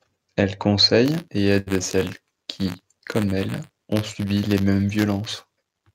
Elle conseille et aide celles, qui, comme elle, ont subi les mêmes violences.